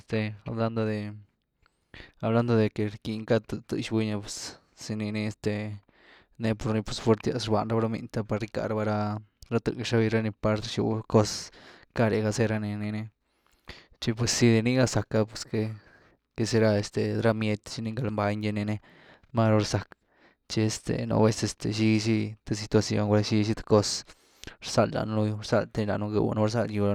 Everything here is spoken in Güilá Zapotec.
de hablando de, hablando de que rquiny cka th-th tëx buny pues saneny este nee pur nii fuertyas rbaan raba ra miny the par gyckaa raba ra thëx raby ra part ni rxyw ra cos, car’e ga zee raa nii, nii tchi pues zy de nii ni zack’ah que será de este ra bmiety, zy ni galbany gynii ni máru rzack chi este nú vez xiizy xi situación gulá xiizy xi th cos rzal danunu, rzalt’e danunu gëw, gulá rzal gýw